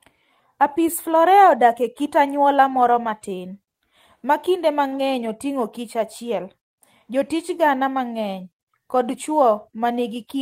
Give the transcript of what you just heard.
Apis florea odak e kit anyuola moro matin, ma kinde mang'eny oting'o kich achiel, jotich gana mang'eny, kod chwo ma nigi